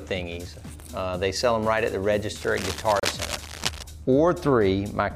thingies. Uh, they sell them right at the register at Guitar Center. Or three, my